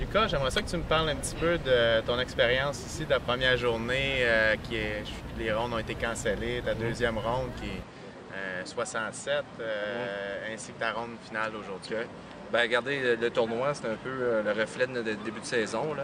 Lucas, j'aimerais ça que tu me parles un petit peu de ton expérience ici de la première journée, euh, qui est, les rondes ont été cancellées, la deuxième ronde qui est 67, euh, euh, ainsi que ta ronde finale aujourd'hui. Ben, regardez, euh, le, tournoi, c'est un peu le reflet de notre début de saison.